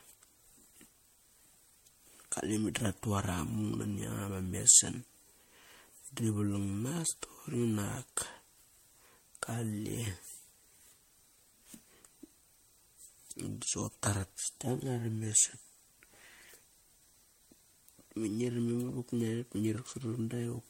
Kale meda ratu ara mung nani yanga ma mesan. Ti valang nas toqori nak. Kale Meda soqopta ratas kianga ara mesan. Memar iva ngiaret ba ngirak saramda